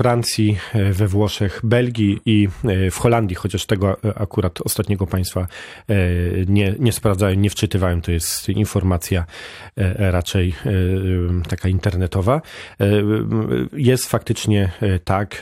Francji, e, we Włoszech, Belgii i e, w Holandii, chociaż tego e, akurat ostatniego państwa nie, nie sprawdzałem, nie wczytywałem, to jest informacja raczej taka internetowa. Jest faktycznie tak,